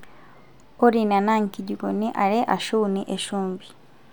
Ore ina naa nkijikoni are aashu uni e shumbi.